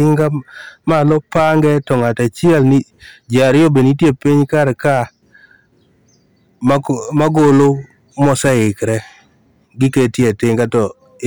tinga malo pange, to ng'at achiel ni, ji ariyo be nitie piny kar ka, magolo moseikre. Giketie tinga to